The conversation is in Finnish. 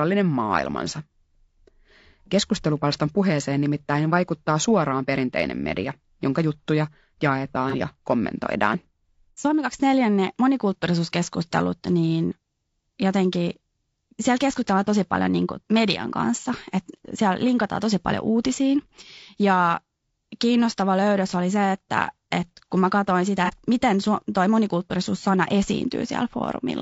irrallinen maailmansa. Keskustelupalstan puheeseen nimittäin vaikuttaa suoraan perinteinen media, jonka juttuja jaetaan ja kommentoidaan. Suomi 24 monikulttuurisuuskeskustelut, niin jotenkin siellä keskustellaan tosi paljon niin median kanssa. Et siellä linkataan tosi paljon uutisiin ja kiinnostava löydös oli se, että, että kun mä katsoin sitä, että miten toi monikulttuurisuus-sana esiintyy siellä foorumilla,